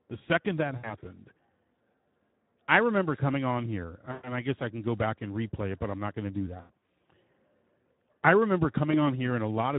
the second that happened, I remember coming on here, and, and I guess I can go back and replay it, but I'm not going to do that. I remember coming here, and a lot